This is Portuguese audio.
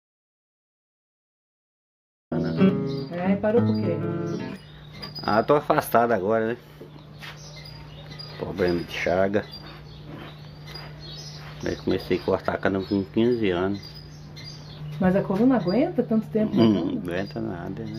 cana. É, e parou por quê? Ah, tô afastado agora, né? Problema de chaga. Daí comecei a cortar cana com 15 anos. Mas a coluna aguenta tanto tempo? Hum, não aguenta nada, né?